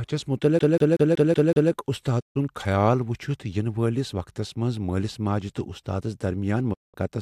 بچس متعلق استاد سنٛد خیال وچھتھ ینہٕ وٲلس مٲلس ماجہ تہٕ استادس درمیان ملاقاتس